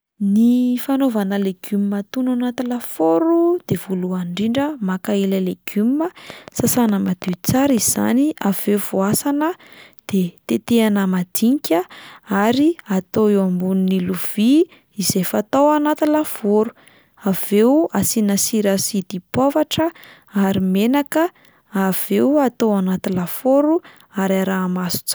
Ny fanaovana legioma atono anaty lafaoro de voalohany indrindra maka ilay legioma, sasana madio tsara izany avy eo voasana de tetehana madinika ary atao eo ambonin'ny lovia izay fatao anaty lafaoro, avy eo asiana sira sy dipoavatra ary menaka, avy eo atao anaty lafaoro ary araha-maso